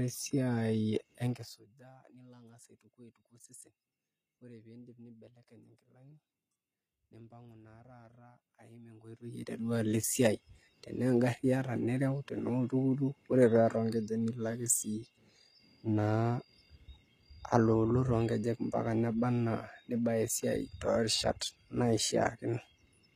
esiai enkisuja nilo ang'as aituku osesen ore pee iindip nibelekeny nkilani nimpangu naa taata aaim enkoitoi alo esiai tenaa engarri iata nireu tenaa oltukutuk ore paa toonkejek nilo ake sii naa aloloo toonkejek mpaka neba enaa nibaya esiai toorishat naishiakinore.